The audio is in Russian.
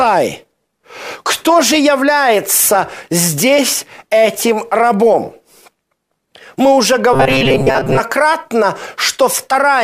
Исаи. Кто же является здесь этим рабом? Мы уже говорили неоднократно, что вторая